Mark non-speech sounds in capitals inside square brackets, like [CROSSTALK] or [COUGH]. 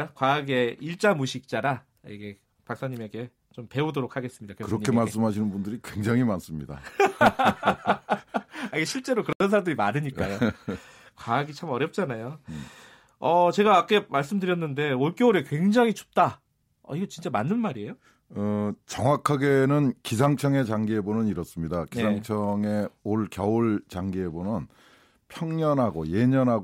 과학의 일자 무식자라 이게 박사님에게 좀 배우도록 하겠습니다. 교수님에게. 그렇게 말씀하시는 분들이 굉장히 많습니다. [LAUGHS] [LAUGHS] 아니, 실제로 그런 사람들이 많으니까요. [LAUGHS] 과학이 참 어렵잖아요. 어, 제가 아까 말씀드렸는데 올겨울에 굉장히 춥다. 어, 이거 진짜 맞는 말이에요? 어, 정확하게는 기상청의 장기예보는 이렇습니다. 네. 기상청의 네. 올 겨울 장기예보는 평년하고 예년하고